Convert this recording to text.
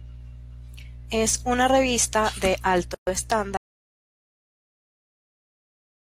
Es una revista de alto estándar,